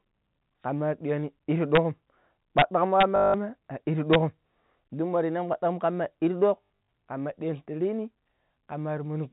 kam mar ɗiiyaani iri ɗok, kpaɗɗak mu kame a iri ɗokom don ɓirang nugba ɗokama a iri ɗok kamar iya tereni kamar mono